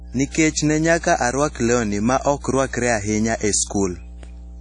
Nikech ne nyaka arwak lewni ma ok rwakre ahinya e skul.